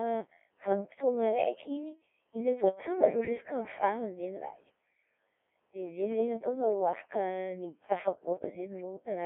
vanimpotoana araiky in̈y voatanan-drô ziska amin'ny farany zen̈y raha io. De zen̈y mahatonga irô tafaboaka zen̈y tanaty